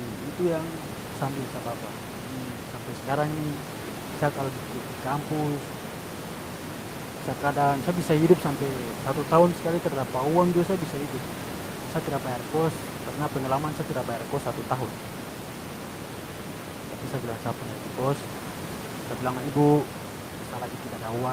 itu yang sa ambil di sa bapa. Jadi sampai sekarang ni sa kalo di kampus sa kadang sa bisa hidup sampe satu tahun sekali tra dapat uang juga sa bisa hidup. Sa tidak bayar kost. Pernah pengalaman sa tidak bayar kost satu tahun tapi saya bilang sa punya ibu kost, saya bilang, "ibu, sa lagi tidak ada